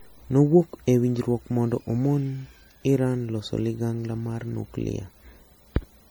Nowuok ewinjruok mondo omon Iran loso ligangla mar nuklia.